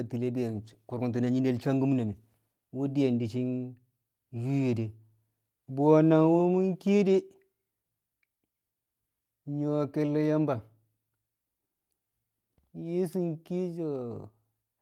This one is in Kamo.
Batile di̱ kṵrti̱n a myi̱ne̱ shankṵm ne̱ me̱ wṵ di̱ye̱n di̱ shi̱ nyṵṵ de̱ bwi̱ye̱ nangwu̱ mu̱ kiye de̱ nnyṵwo̱ ke̱lle̱ Yamba Yeso kiye so̱